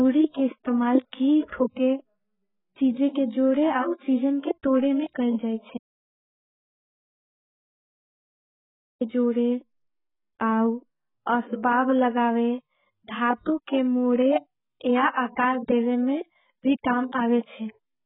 के इस्तमाल कील ठोके चीजे के जोड़े आउ। चीजन के तोड़े में कल जाईछे के जोड़े आउ असबाब लगावे धातु के मोडे। या अकार देवे में भी काम आवेच्छे